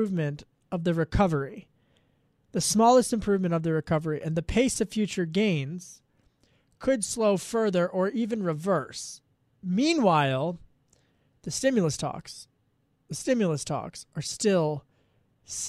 improvement of the recovery the smallest improvement of the recovery and the pace of future gains could slow further or even reverse. Meanwhile, the stimulus talks, the stimulus talks are still,